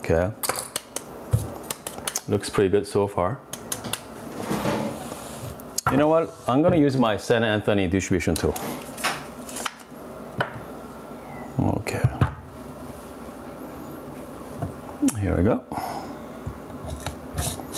Okay. Looks pretty good so far. You know what? I'm gonna use my Saint Anthony distribution tool. Okay. Here we go.